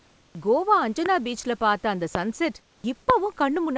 Goa, Anjuna beach ல பார்த்த அந்த சன் செட், இப்பவும் கண்ணு